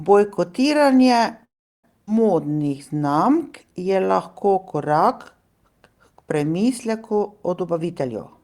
Bojkotiranje modnih znamk je lahko korak h premisleku o dobavitelju.